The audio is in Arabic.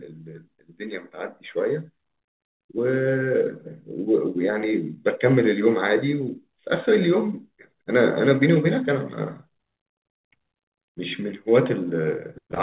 ال- الدنيا بتعدي شوية و- و- ويعني بكمل اليوم عادي وفي آخر اليوم أنا أنا بيني وبينك أنا مش من هواة ال-